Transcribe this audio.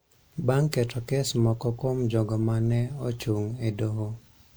bang� keto kes moko kuom jogo ma ne ochung� e Doho